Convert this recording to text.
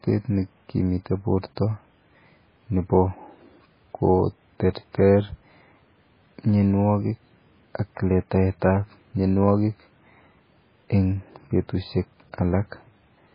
ne kimi porta nebo koterter mianwagik ak letaetab mianwagik eng betushek alak.